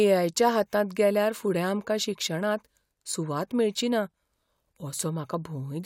ए. I. च्या हातांत गेल्यार फुडें आमकां शिक्षणांत सुवात मेळची ना असो म्हाका भंय